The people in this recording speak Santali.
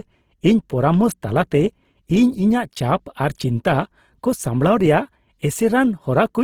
ᱤᱧ ᱯᱚᱨᱟᱢᱚᱥ ᱛᱟᱞᱟᱛᱮ, ᱤᱧ ᱤᱧᱟᱹᱜ ᱪᱟᱯ ᱟᱨ ᱪᱤᱱᱛᱟᱹ ᱠᱚ ᱥᱟᱢᱲᱟᱣ ᱨᱮᱭᱟᱜ ᱮᱥᱮᱨᱟᱱ ᱦᱚᱨᱟ ᱠᱚᱧ